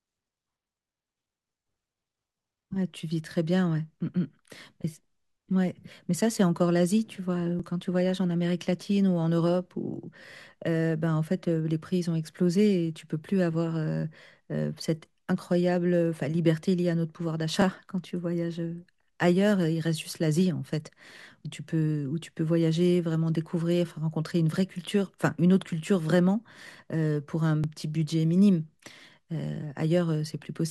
Ouais, tu vis très bien, ouais. Mhm. Mais, c- ouais. Mais ça, c'est encore l'Asie, tu vois, euh, quand tu voyages en Amérique latine ou en Europe ou euh, ben, en fait, euh, les prix, ils ont explosé et tu peux plus avoir euh, euh, cette incroyable euh, enfin, liberté liée à notre pouvoir d'achat quand tu voyages euh, ailleurs. euh, Il reste juste l'Asie, en fait, où tu peux, où tu peux voyager, vraiment découvrir, enfin, rencontrer une vraie culture, enfin, une autre culture vraiment, euh, pour un petit budget minime. Euh, ailleurs, euh, c'est plus